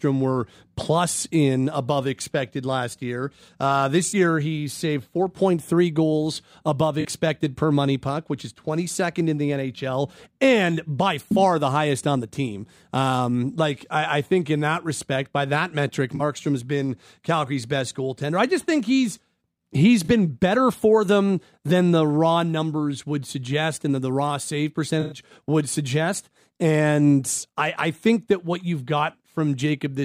were plus in above expected last year. Uh, this year, he saved 4.3 goals above expected per MoneyPuck, which is 22nd in the NHL and by far the highest on the team. Um, like, I, I think in that respect, by that metric, Markstrom's been Calgary's best goaltender. I just think he's he's been better for them than the raw numbers would suggest and the, the raw save percentage would suggest. And I, I think that what you've got from Jacob